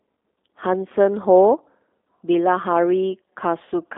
Hanson Ho Bilahari Kausikan